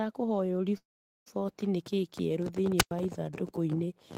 Nĩndakũhoya uriboti nĩkĩĩ kĩerũ thĩinĩ wa ithandūkū inī